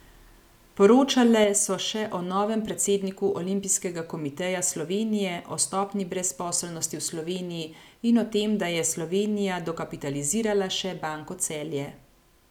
Poročale so še o novem predsedniku Olimpijskega komiteja Slovenije, o stopnji brezposelnosti v Sloveniji in o tem, da je Slovenija dokapitalizirala še Banko Celje.